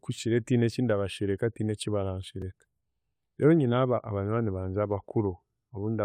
ndekukire tihine eki ndabashereka tihiine eki baranshereka, reero nyineho aba- abanywani bangye abakuru abundamanya